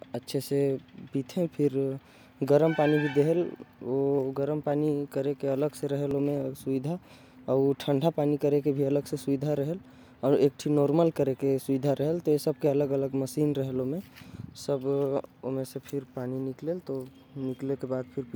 गरम कर देथे। कुछ ठंडा भी कर